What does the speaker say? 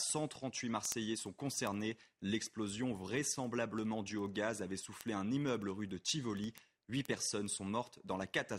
138 Marseillais sont concernés. L'explosion vraisemblablement due au gaz avait soufflé un immeuble rue de Tivoli. Huit personnes sont mortes dans la